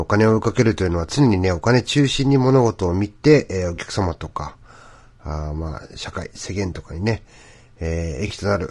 お金を追いかけるというのは常にね、お金中心に物事を見て、えー、お客様とか、あまあ、社会、世間とかにね、え益となる